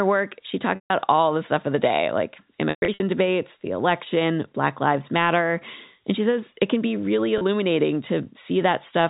her work, she talks about all the stuff of the day, like immigration debates, the election, Black Lives Matter. And she says it can be really illuminating to see that stuff